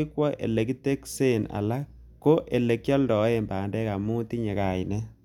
kwo ele kiteksen alan ko ele kialdoen bandek amun tinye kainet."